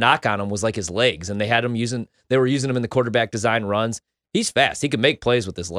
knock on him was like his legs, and they had him using they were using him in the quarterback design runs. He's fast. He can make plays with his